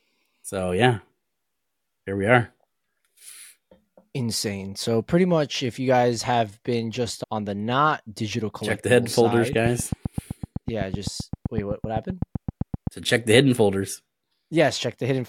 So yeah, here we are. Insane. So pretty much, if you guys have been just on the not digital check the hidden folders, guys. Yeah, just wait. What what happened? So check the hidden folders yes, check the hidden